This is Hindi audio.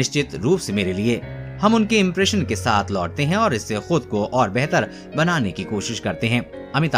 निश्चित रूप से मेरे लिए हम उनके इम्प्रेशन के साथ लौटते हैं और इससे खुद को और बेहतर बनाने की कोशिश करते हैं अमिताभ